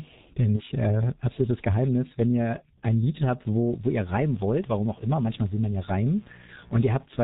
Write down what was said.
denn ich, äh, absolutes Geheimnis, wenn ihr ein Lied habt, wo, wo ihr reimen wollt, warum auch immer, manchmal will man ja reimen, und ihr habt zwei